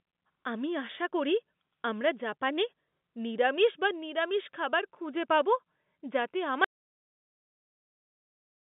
আমি আশা করি আমরা জাপানে নিরামিষ বা নিরামিষ খাবার খুঁজে পাব যাতে আমাদের